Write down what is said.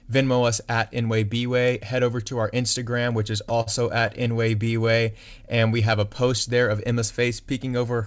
Venmo us at NWayBway, head over to our Instagram, which is also at NWayBway, and we have a post there of Emma's face peeking over